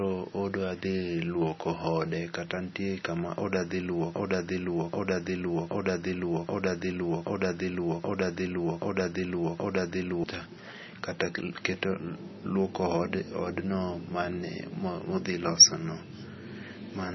odwathi lwoko ode kata nitie kama odwathi lwoko dasta kata gi lwoko odno mane mothi losono